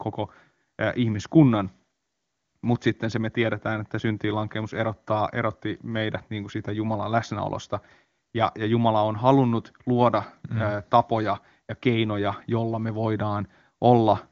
koko äh, ihmiskunnan. Mutta sitten se me tiedetään, että syntiin lankemus erottaa, erotti meidät niin kuin siitä Jumalan läsnäolosta. Ja, ja Jumala on halunnut luoda mm. ä, tapoja ja keinoja, jolla me voidaan olla,